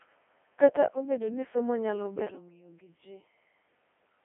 Kata obedo ni somo nyalo bero ng�iyo gi ji,